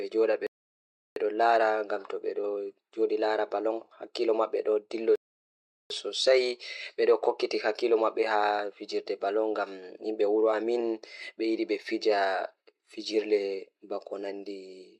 ka football tawi ko hoore maɓɓe,